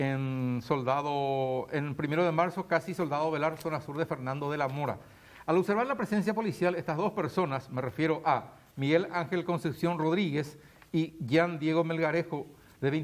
en Soldado, en primero de marzo, casi Soldado Velar, zona sur de Fernando de la Mora. Al observar la presencia policial, estas dos personas, me refiero a Miguel Ángel Concepción Rodríguez y Gian Diego Melgarejo, de